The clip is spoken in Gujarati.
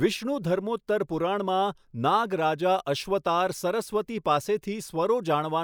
વિષ્ણુધર્મોત્તર પુરાણમાં, નાગ રાજા અશ્વતાર સરસ્વતી પાસેથી સ્વરો જાણવાનું